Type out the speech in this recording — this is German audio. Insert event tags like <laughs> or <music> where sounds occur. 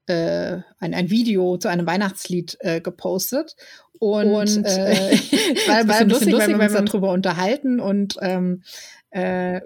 äh, ein, ein Video zu einem Weihnachtslied äh, gepostet. Und äh, <laughs> es war ein bisschen lustig, weil wir uns darüber unterhalten und ähm, äh,